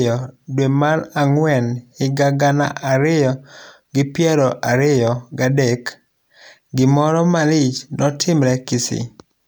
dwe mar ang'wen higa gana ariyo gi piero ariyo gadek, gimoro malich notimre Kisii.